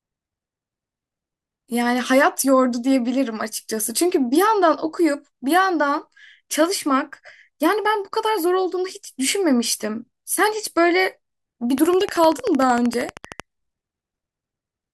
Yani hayat yordu diyebilirim açıkçası. Çünkü bir yandan okuyup bir yandan çalışmak yani ben bu kadar zor olduğunu hiç düşünmemiştim. Sen hiç böyle bir durumda kaldın mı daha önce?